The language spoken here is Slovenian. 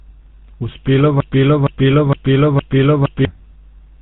Uspelo